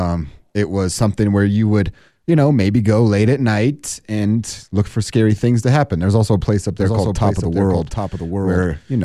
Um, it was something where you would. You know, maybe go late at night and look for scary things to happen. There's also a place up there called Top of the World where, you